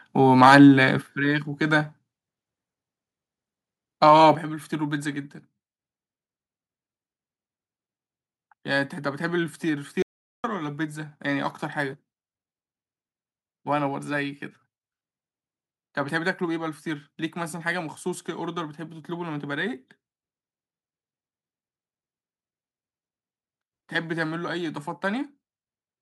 ومع الفراخ وكده اه آه، بحب الفطير والبيتزا جدا يعني انت أنت بتحب الفطير الفطير اكتر ولا البيتزا يعني اكتر حاجه وانا برضه زي كده طب بتحب تاكله ايه بقى الفطير ليك مثلا حاجه مخصوص كده اوردر بتحب تطلبه لما تبقى رايق تحب تعمل له اي اضافات تانية